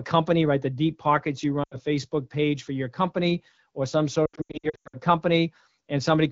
company right the deep pockets you run Facebook page for your company or some social media for a company and somebody